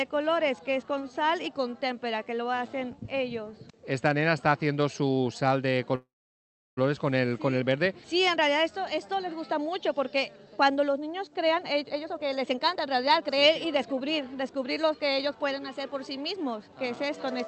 de colores, que es con sal y con témpera, que lo hacen ellos esta nena está haciendo su sal de colores con el, con el verde. Sí, en realidad esto, esto les gusta mucho porque cuando los niños crean, eh, ellos lo que les encanta en realidad creer y descubrir, descubrir lo que ellos pueden hacer por sí mismos, que es esto en este